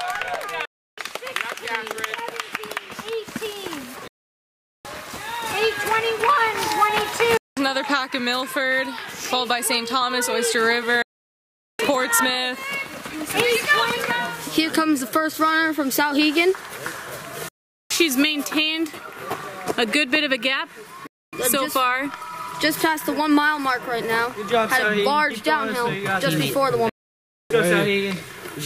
another pack of Milford, followed by St. Thomas, Oyster River, Portsmouth. Here comes the first runner from Souhegan. she's maintained a good bit of a gap so just, far. Just past the one mile mark right now. Good job, Had a large downhill just before the one